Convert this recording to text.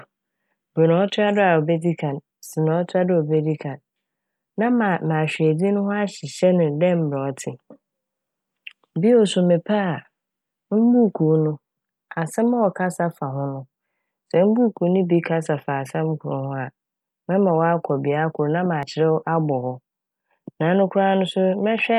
"b" na ɔtoa do a obedzi kan, "c" na ɔtoa do a obedzi kan. Na mahwɛ edzin no ho ahyehyɛ no dɛ mbrɛ ɔtse. Bio so mepɛ a mbuukuu no asɛm a ɔkasa fa ho no, sɛ mbuukuu no bi kasa fa asɛm kor ho a mɛma ɔakɔ bea kor na makyerɛw abɔ hɔ. Na ɔno koraa so mɔhwɛ